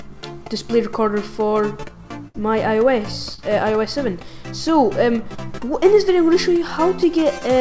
Display Recorder for my iOS, uh, iOS 7. So, um, in this video I'm going to show you how to get